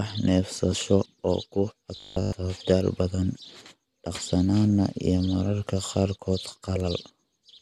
neefsasho oo ku adkaata, daal badan (daaqsanaan), iyo mararka qaarkood qalal.